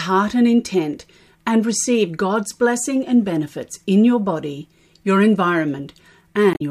heart and intent, and receive God's blessing and benefits in your body, your environment, and your